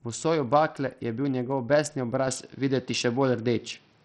V soju bakle je bil njegov besni obraz videti še bolj rdeč.